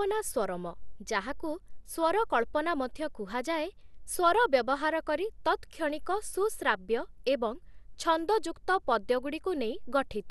କଳ୍ପନାସ୍ୱରମ' ଯାହାକୁ ସ୍ୱରକଳ୍ପନା ମଧ୍ୟ କୁହାଯାଏ, ସ୍ୱର ବ୍ୟବହାର କରି ତତ୍‌କ୍ଷ‌ଣିକ ସୁଶ୍ରାବ୍ୟ ଏବଂ ଛନ୍ଦଯୁକ୍ତ ପଦ୍ୟଗୁଡ଼ିକୁ ନେଇ ଗଠିତ